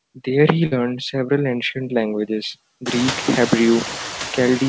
There he learned several ancient languages: Greek, Hebrew, Chaldean,